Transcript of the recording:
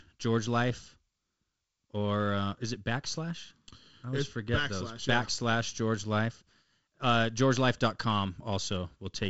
George Life, or uh, is it backslash? I always it's forget backslash, those. Yeah. Backslash George Life. Uh, GeorgeLife.com also will take